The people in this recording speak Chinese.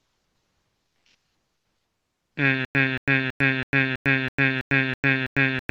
嗯，